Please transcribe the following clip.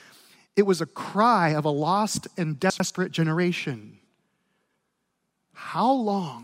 It was a cry of a lost and desperate generation. How long